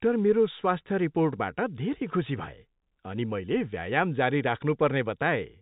मेरो स्वास्थ्य रिपोर्टबाट धेरै खुसी भए अनि मैले व्यायाम जारी राख्नुपर्ने बताए।